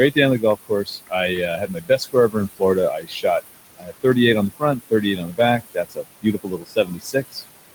Great day on the golf course. I uh, had my best score ever in Florida. I shot. I had 38 on the front, 38 on the back. That's a beautiful little 76.